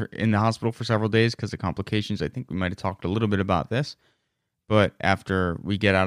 in the hospital for several days because of complications. I think we might have talked a little bit about this, but after we get out